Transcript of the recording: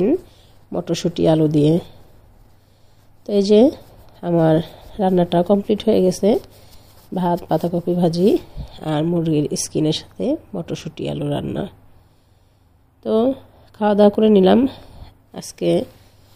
মটরশুঁটি আলু দিয়ে তো এই যে আমার রান্নাটা কমপ্লিট হয়ে গেছে ভাত পাতাকপি ভাজি আর মুরগির স্কিনের সাথে মটরশুঁটি আলু রান্না তো খাওয়া দাওয়া করে নিলাম আজকে